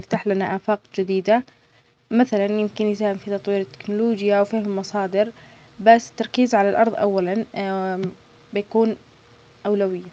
يفتح لنا افاق جديدة مثلا ممكن يساهم في تطوير التكنولوجيا وفي المصادر بس التركيز على الارض اولًا بيكون اولوية.